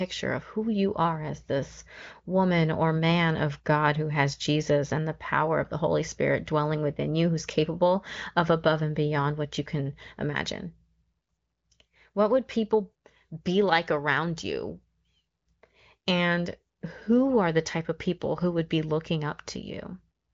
picture of who you are as this woman or man of God who has Jesus and the power of the Holy Spirit dwelling within you, who's capable of above and beyond what you can imagine. What would people be like around you? And who are the type of people who would be looking up to you?